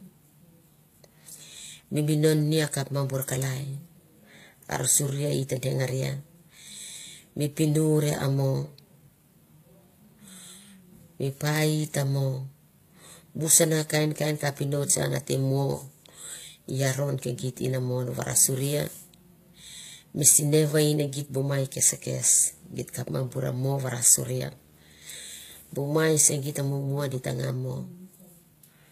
mi minon ni a kap ma sur kaki an surie i ta dengarie mi pinure mo mi pai a mo bu sana kain kain kapinotsi an a mo i aron ke gir inamon varasuri mi sinevein e git bu mai keseskes git kap di ta nga mo